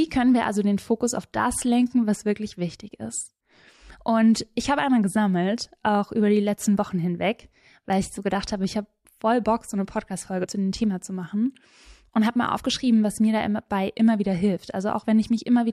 können wir also den Fokus auf das lenken, was wirklich wichtig ist? Und ich habe einmal gesammelt, auch über die letzten Wochen hinweg, weil ich so gedacht habe, ich habe voll Bock, so eine Podcast-Folge zu dem Thema zu machen und habe mal aufgeschrieben, was mir dabei immer wieder hilft. Also auch wenn ich mich immer